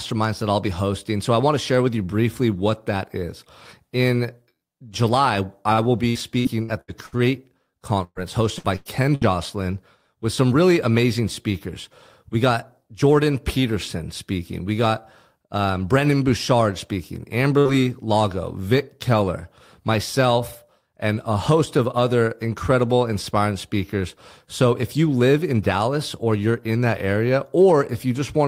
masterminds that I'll be hosting. So I want to share with you briefly what that is. In July, I will be speaking at the Create Conference hosted by Ken Jocelyn with some really amazing speakers. We got Jordan Peterson speaking. We got um, Brendon Burchard speaking, Amberly Lago, Vic Keller, myself, and a host of other incredible, inspiring speakers. So if you live in Dallas or you're in that area, or if you just want